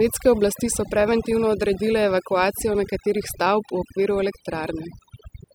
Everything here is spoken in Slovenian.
Švedske oblasti so preventivno odredile evakuacijo nekaterih stavb v okviru elektrarne.